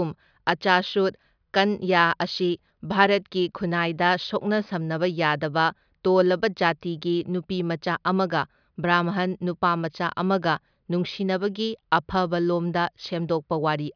ꯑꯆꯁꯨꯠ ꯀꯟꯌꯥ ꯑꯁꯤ ꯚꯥꯔꯠꯀꯤ ꯈꯨꯟꯅꯥꯏꯗ ꯁꯣꯛꯅ ꯁꯝꯅꯕ ꯌꯥꯗꯕ ꯇꯣꯜꯂꯕ ꯖꯥꯇꯤꯒꯤ ꯅꯨꯄꯤꯃꯆꯥ ꯑꯃꯒ ꯕ꯭ꯔꯥꯝꯍꯟ ꯅꯨꯄꯥꯃꯆꯥ ꯑꯃꯒ ꯅꯨꯡꯁꯤꯅꯕꯒꯤ ꯑꯐꯕ ꯂꯣꯝꯗ ꯁꯦꯝꯗꯣꯛꯄ ꯋꯥꯔꯤ